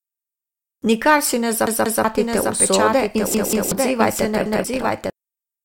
Nikar si ne zapečatite usode in se ne odzivajte prehitro.